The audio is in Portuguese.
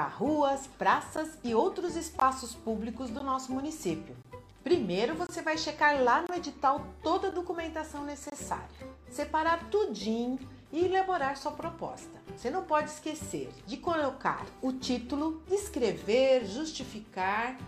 ruas, praças e outros espaços públicos do nosso município. Primeiro você vai checar lá no edital toda a documentação necessária, separar tudinho e elaborar sua proposta. Você não pode esquecer de colocar o título, descrever, justificar